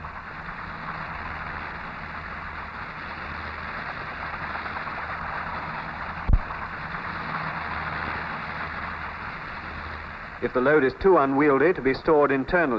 If the load is too unwieldy to be stored internally,